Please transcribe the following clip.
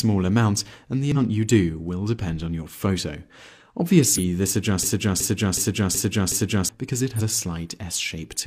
small amount and the amount you do will depend on your photo. Obviously this adjustment because it a slight S shape to